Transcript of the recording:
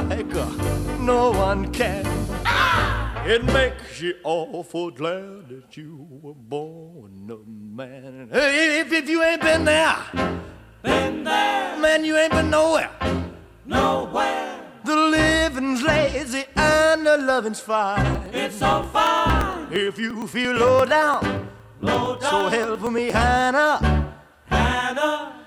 like uh, no one can. Ah! It makes you awful glad that you were born a man. If, if you ain't been there, been there. Man, you ain't been nowhere. Nowhere. The living's lazy and the loving's fine. It's so fine. If you feel low down, low down. So help me, Hannah. Hannah.